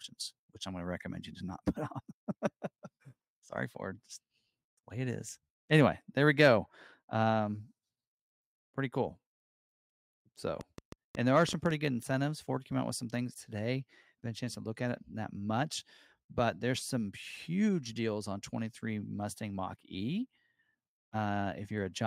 options, which I'm going to recommend you to not put on. Sorry, Ford. Just the way it is. Anyway, there we go. Um, pretty cool. So, and there are some pretty good incentives. Ford came out with some things today. Been a chance to look at it that much, but there's some huge deals on 23 Mustang Mach E. Uh, if you're a